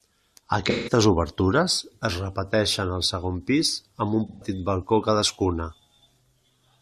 Aquestes obertures es repeteixen al segon pis amb un petit balcó cadascuna.